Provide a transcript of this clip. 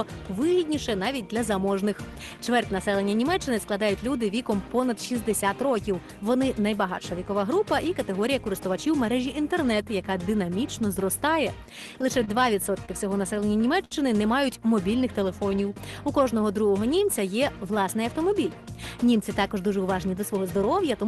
вигідніше навіть для заможних. Чверть населення. Німеччини складають люди віком понад 60 років. Вони найбагатша вікова група і категорія користувачів мережі інтернет, яка динамічно зростає. Лише 2% всього населення Німеччини не мають мобільних телефонів. У кожного другого німця є власний автомобіль. Німці також дуже уважні до свого здоров'я, тому